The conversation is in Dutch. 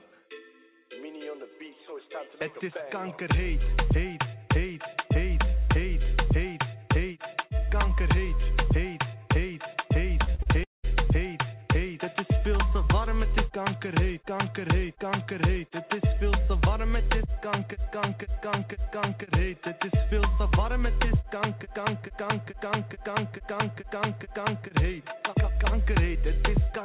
Het is kankerheet, heet, heet. veel te warm, het is heet, kanker heet. Het is veel te warm, het is kanker, kanker, kanker, heet. Het is veel te warm, het is kanker, kanker, kanker, kanker, kanker, kanker, kanker, kankerheet. Kankerheet, het is